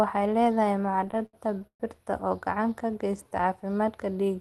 waxay leedahay macdanta birta oo gacan ka geysata caafimaadka dhiigga.